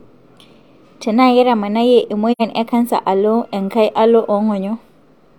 tenaa ketamanayie emoyian e canser alo engae alo ongonyo.